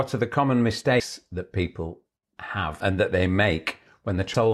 what are the common mistakes that people have and that they make when they're trying solve